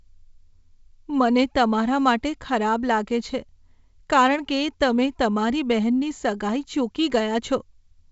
મને તમારા માટે ખરાબ લાગે છે કારણ કે તમે તમારી બહેનની સગાઈ ચૂકી ગયા છો.